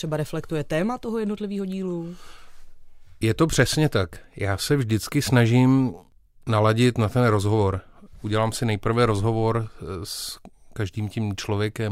třeba reflektuje téma toho jednotlivého dílu? Je to přesně tak. Já se vždycky snažím naladit na ten rozhovor. Udělám si nejprve rozhovor eh, s každým tím člověkem,